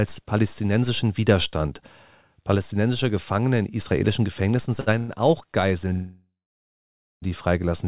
als palästinensischen Widerstand. Palästinensische Gefangene in israelischen Gefängnissen seien auch Geiseln, die freigelassen